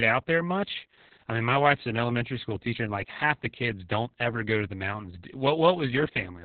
out there much i mean my wife's an elementary school teacher and like half the kids don't ever go to the mountains what what was your family